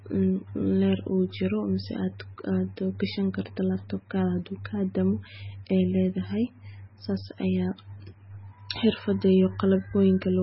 in mal ujiro masah ad gashin kartoh laptopka hadu ka damo aa ladahay saas aya xirfada iyo qalbka